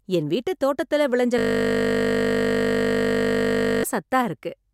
என் வீட்டு தோட்டத்துல விளைஞ்ச சத்தா இருக்கு.